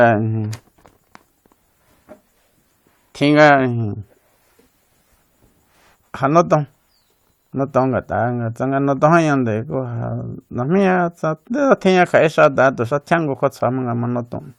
ijin tjin nga ijin ja noton noton ngat'a'e nga tsanga notonjíñande ku ja najmíña tsa ndetsa tjinña kja'e xa tanga tuxa tjian ngu kjua tsjua jmanga ma noton